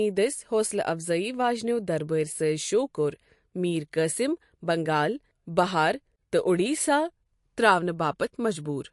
دٔسۍ حوصلٕہ افزٲیی واجنیو دربٲرۍ سٲزۍ شو٘ كوٛر میر قاُسم بنگال، بہار تہٕ اوڈیسا تر٘اونہٕ باپتھ مجبوُر ۔